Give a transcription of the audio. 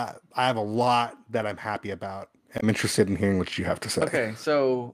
I have a lot that I'm happy about, I'm interested in hearing what you have to say. Okay, so